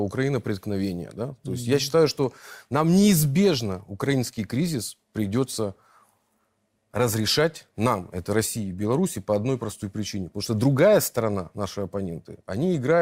Украина преткновения. Да? То есть mm-hmm. я считаю, что нам неизбежно украинский кризис придется разрешать нам, это России и Беларуси, по одной простой причине. Потому что другая сторона, наши оппоненты, они